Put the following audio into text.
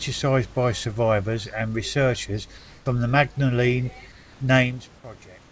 criticised by survivors and researchers from the Magdalene Names project.